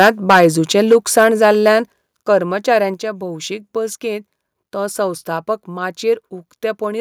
बायजूचें लुकसाण जाल्ल्यान कर्मचाऱ्यांचे भौशीक बसकेंत तो संस्थापक माचयेर उक्तेपणीं